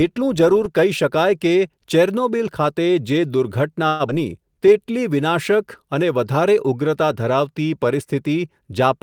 એટલું જરુર કહી શકાય કે, ચેર્નોબીલ ખાતે, જે દુર્ઘટના બની, તેટલી વિનાશક અને વધારે ઉગ્રતા ધરાવતી, પરિસ્થિતિ,